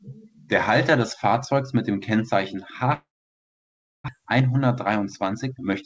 Der Halter des Fahrzeugs mit dem Kennzeichen HH-AB-einhundertdreiundzwanzig möchte